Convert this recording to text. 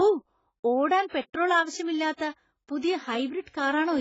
ഓടാൻ പെട്രോൾ ആവശ്യമില്ലാത്ത പുതിയ ഹൈബ്രിഡ് കാറാണോ